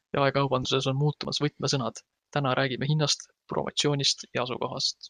Jaekaubanduses on muutumas võtmesõnad - täna räägime hinnast, promotsioonist ja asukohast.